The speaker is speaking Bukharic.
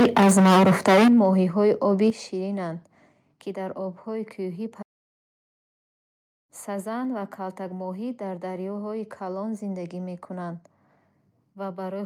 аз маъруфтарин моҳихои оби ширинанд, ки дар обҳои кӯҳӣ Сазан ва калтакмоҳӣ дар дарёҳои калон зиндагӣ мекунанд ва барои